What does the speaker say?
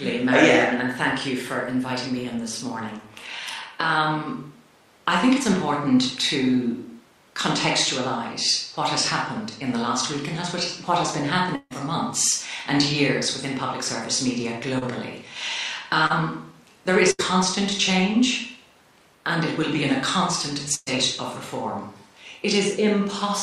uh, Marian, uh, yeah. and thank you for inviting me in this morning. Um, I think it's important to contextualize what has happened in the last week and has what has been happening for months and years within public service media globally. Um, there is constant change, and it will be in a constant state of reform. It is impossible